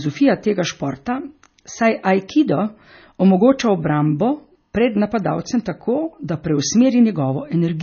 filozofija tega športa, saj aikido omogoča obrambo pred napadalcem tako, da preusmeri njegovo energijo.